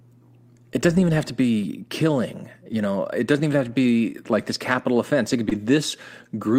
It doesn't even have to be killing, you know. It doesn't even have to be like this capital offense. It could be this group